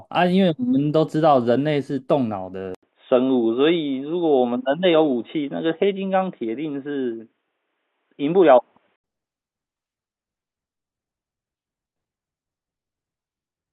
啊，因为我们都知道人类是动脑的生物，所以如果我们人类有武器，那个黑金刚铁定是赢不了